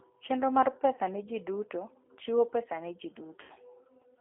Chenro mar Pesa ne Ji Duto: Chiwo pesa ne ji duto.